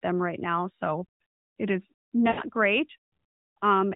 them right now. So it is not great. Um,